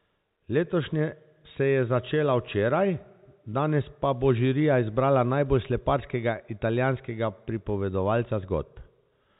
Letošnje se je začela včeraj, danes pa bo žirija izbrala najbolj sleparskega italijanskega pripovedovalca zgodb.